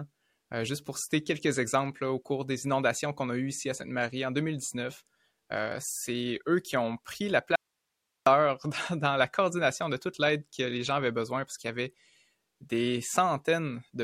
Euh, juste pour citer quelques exemples au cours des inondations qu'on a eues ici à Sainte-Marie en 2019, euh, c'est eux qui ont pris la place leader dans, la coordination de toute l'aide que les gens avaient besoin parce qu'il y avait des centaines de